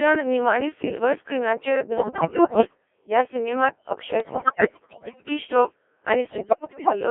किरण निमाणी सिल्वर स्क्रीनाचेर धर्मा ब्रदर्स ह्या सिनेमांत अक्षय कुमार, जॅकी श्रॉफ आनी सिद्धार्थ